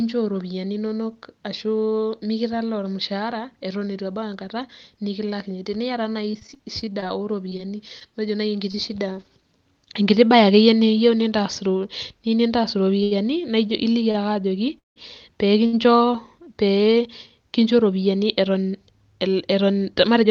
mikinchoo ropiyani inonok ashu mikitalaaormushaara atan ituebau enkata nikilaakini teniata nai shida oropiyiani matejo nai shida enkiti bae ake niyieu nintas iropiyiani naijo iliki ake ajoki pekincho ropiyani atan, matejo